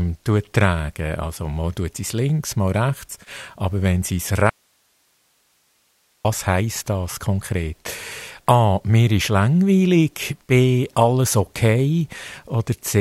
tragen? Also mal tut sie es links, mal rechts, aber wenn sie es was heißt das konkret? A. Mir ist langweilig. B. Alles okay. Oder